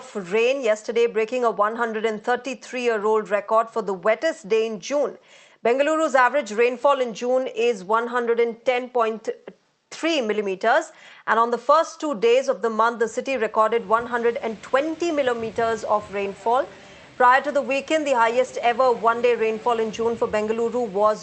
of rain yesterday, breaking a 133 year old record for the wettest day in June. Bengaluru's average rainfall in June is 110.3 millimeters, and on the first two days of the month, the city recorded 120 millimeters of rainfall. Prior to the weekend, the highest ever one day rainfall in June for Bengaluru was